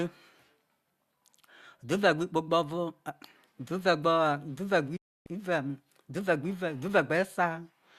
udhuve gbo ikpe gbovo udhuve gbo o ive ive udhuve